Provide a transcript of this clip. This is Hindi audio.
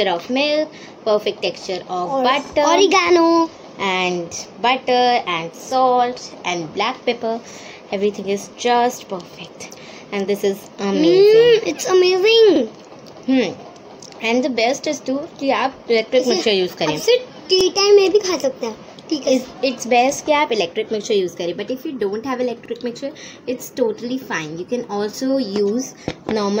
of milk. Perfect texture of or butter. Oregano. And butter and salt and black pepper. Everything is just perfect. And this is amazing. Mm, it's amazing. Hmm. And the best is to कि आप electric use. Use tea time में भी खा सकते हैं ठीक है इट्स बेस्ट कि आप इलेक्ट्रिक मिक्सर यूज़ करें but if you don't have electric mixer it's totally fine you can also use normal